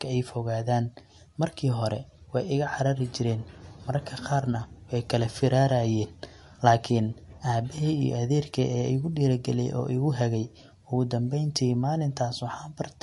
ay fogaadaan. Markii hore way iga carari jireen , mararka qaarna way kala firarayeen, laakiin aabahay iyo adeerkay ayaa igu dhiirrigeliyay oo igu hagay. Ugu dambeyn, maalintaas waxaan bartay